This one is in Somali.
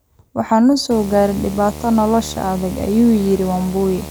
waxaa na soo gaaray dhibaatada nolosha adag, ayuu yiri Wambui